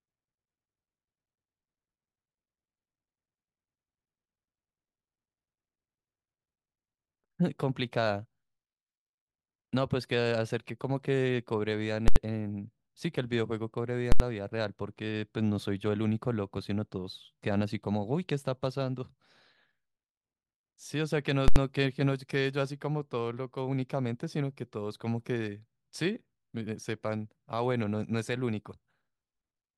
complicada. No, pues que hacer que como que cobre vida en, el- en- Sí, que el videojuego cobre vida la vida real, porque pues no soy yo el único loco, sino todos quedan así como, uy, ¿qué está pasando? Sí, o sea, que no, no, que, que no quede yo así como todo loco únicamente, sino que todos como que, sí, eh, sepan, ah, bueno, no, no es el único.